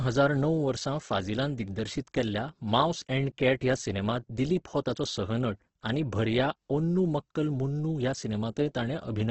हजार णव वर्सा फाझीलान दिग्दर्शीत केल्ल्या मावस अँड कॅट ह्या सिनेमांत दिलीप हो ताचो सह नट, आनी भर्या ओन्नू मक्कल मून्नू ह्या सिनेमांतय ताणें अभिनय